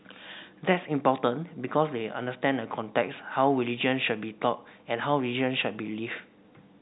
that's important because they understand the context how religion should be taught and how religion should be lived